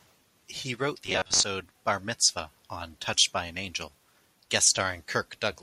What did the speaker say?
He wrote the episode 'Bar Mitzvah' on "Touched by an Angel", guest-starring Kirk